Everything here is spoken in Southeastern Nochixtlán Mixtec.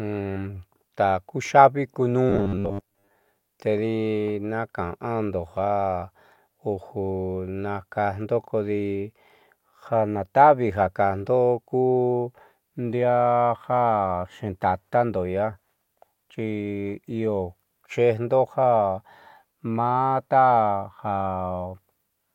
takuxa'avi ku nuundo tedi naaka'ando ja na kaajndo kodi ja naataavi ja kajndo ku ndiaa ja ku xeeta'antando iia xi io xeejdo ja maa ta